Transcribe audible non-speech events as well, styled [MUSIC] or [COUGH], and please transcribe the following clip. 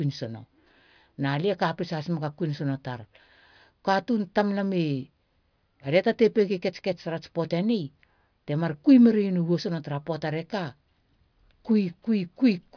kuin sono na lia kapesa mega kuin sono tar. katun tamlam. [HESITATION] re taten pegi ketskets trats poateni. te mar kui meren u wosono tara poata reka. kui. kui. kui.